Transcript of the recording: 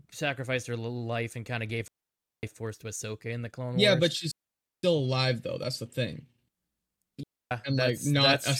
sacrificed her little life and kind of gave force to Ahsoka in the Clone Wars. Yeah, but she's still alive though. That's the thing. Yeah, and like not